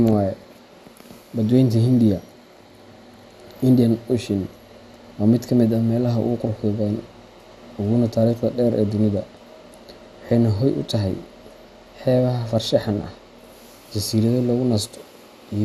waye, Badweynta Hindiya Indian Ocean waa mid ka mid ah meelaha ugu quruxda badan uguna taariikhda dheer ee dunida, waxayna hoy u tahay xeebaha farshaxan ah, jasiirado lagu nasto, iyo